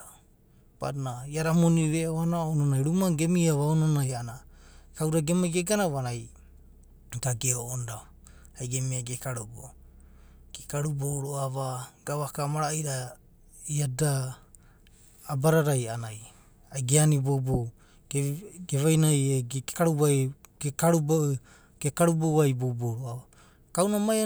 badinana iada moni veo ounanai runianai geniava a’anana kauda gemai gegana vanai va da geonidava ai gemia ge karubouva. Ge karu bou roa’va, gavaka maraida iada abadadai a’anana geanoi, boubou gavainai e ge karubo ge karu bou ai boubou roa’va. Kauna mai